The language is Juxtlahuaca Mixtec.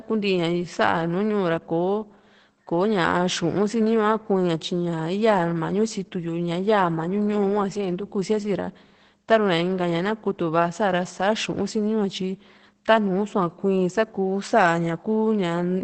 takuntiña sá nùù ñuu ra kò´o ko ña xu´un siniñu ña ha kui tyi ña ya mañu situ yu ña yaa mañu ñuu hua siaí ntuku síasira taru inka ña na kutuva sá ra sa xu´un siniñu a tyi tanuu so´a kuii sa ku sá ña kuu